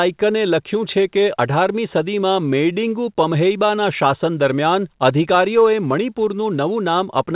લાઈકને લખ્યું છે કે અઢારમી સદીમાં મેઈડિંગુ પમહેઇબાના શાસન દરમિયાન અધિકારીઓએ મણિપુરનું નવું નામ